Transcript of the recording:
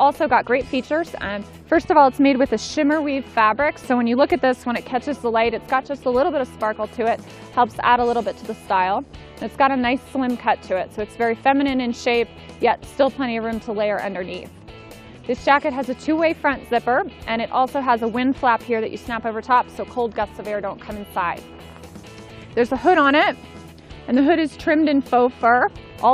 also got great features. Um, first of all, it's made with a shimmer weave fabric. So when you look at this, when it catches the light, it's got just a little bit of sparkle to it, helps add a little bit to the style. And it's got a nice slim cut to it. So it's very feminine in shape, yet still plenty of room to layer underneath. This jacket has a two-way front zipper and it also has a wind flap here that you snap over top so cold gusts of air don't come inside. There's a hood on it and the hood is trimmed in faux fur. All